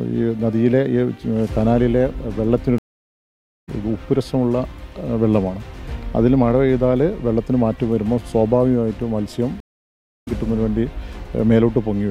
ഈ നദിയിലെ ഈ കനാലിലെ വെള്ളത്തിനൊരു ഉപ്പുരസമുള്ള വെള്ളമാണ് അതിൽ മഴ പെയ്താൽ വെള്ളത്തിന് മാറ്റം വരുമ്പോൾ സ്വാഭാവികമായിട്ടും മത്സ്യം കിട്ടുന്നതിന് വേണ്ടി മേലോട്ട് പൊങ്ങി